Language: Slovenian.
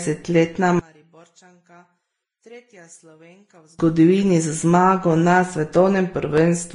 Mariborčanka tretja Slovenka v zgodovini z zmago na svetovnem prvenstvu